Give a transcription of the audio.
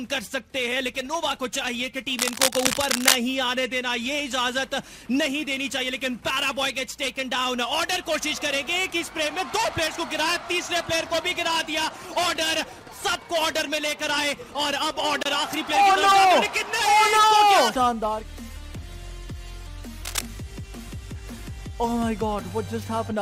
कर सकते हैं लेकिन नोवा को चाहिए कि टीम इनको को ऊपर नहीं आने देना ये इजाजत नहीं देनी चाहिए लेकिन पैराबॉय गेट्स टेकन डाउन ऑर्डर कोशिश करेंगे एक इस में दो प्लेयर्स को गिराया तीसरे प्लेयर को भी गिरा दिया दिया ऑर्डर सबको ऑर्डर में लेकर आए और अब ऑर्डर आखिरी प्लेयर की oh oh शानदार Oh my God, what just happened,